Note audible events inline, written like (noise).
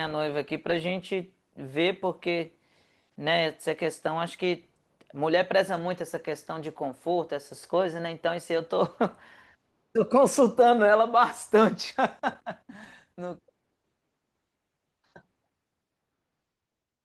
noiva aqui pra gente ver, porque, né, essa questão, acho que mulher preza muito essa questão de conforto, essas coisas, né? Então, isso aí eu tô, (laughs) tô consultando ela bastante. (laughs)